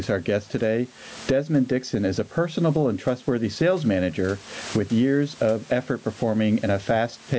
our guest today. Desmond Dixon is a personable and trustworthy sales manager with years of effort performing in a fast